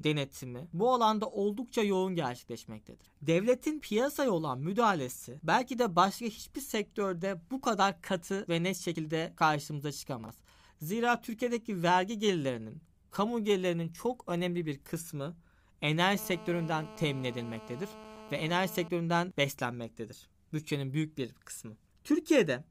denetimi bu alanda oldukça yoğun gerçekleşmektedir. Devletin piyasaya olan müdahalesi belki de başka hiçbir sektörde bu kadar katı ve net şekilde karşımıza çıkamaz. Zira Türkiye'deki vergi gelirlerinin, kamu gelirlerinin çok önemli bir kısmı enerji sektöründen temin edilmektedir ve enerji sektöründen beslenmektedir. Bütçenin büyük bir kısmı. Türkiye'de